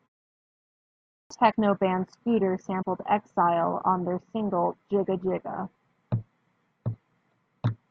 techno band Scooter sampled "Exile" on their single "Jigga Jigga!